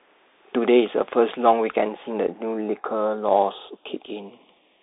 today is A first long weekend since the new liquor laws kicked in